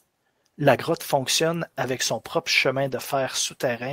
La grotte fonctionne avec son propre chemin de fer souterrain